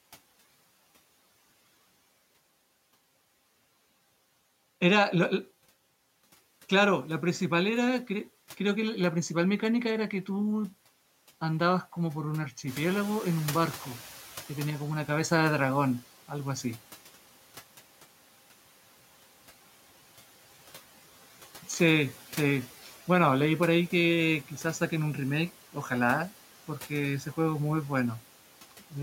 Era, lo- lo- claro, la principal era, cre- creo que la principal mecánica era que tú Andabas como por un archipiélago en un barco que tenía como una cabeza de dragón, algo así. Sí, sí. Bueno, leí por ahí que quizás saquen un remake, ojalá, porque ese juego es muy bueno, muy